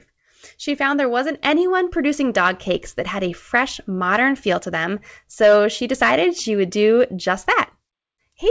She found there wasn't anyone producing dog cakes that had a fresh, modern feel to them, so she decided she would do just that. Hey,